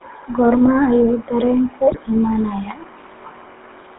goorma ayuu tareenku imanayaa